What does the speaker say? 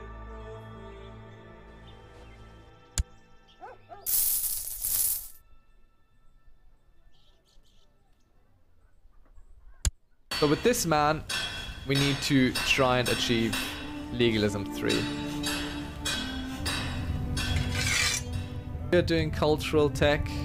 So with this man, we need to try and achieve legalism 3. you're doing cultural tech.